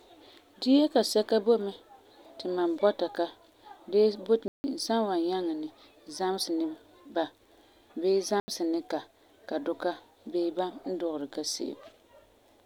dia kasɛka boi mɛ ti mam bɔta ka gee boti n san wan nyaŋɛ ni zamesɛ ni ba bii zamesɛ ni ka ka duka dee baŋɛ hun dugeri ka se'em.